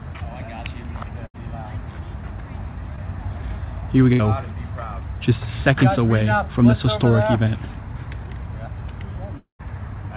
Here we go just seconds away from this historic event.